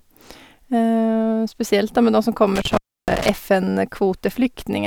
Spesielt, da, med dem som kommer FN-kvoteflyktninger.